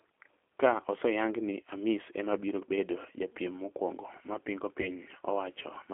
Ka oseyang ni Amis ema biro bedo japiem mokwongo ma pingo piny owacho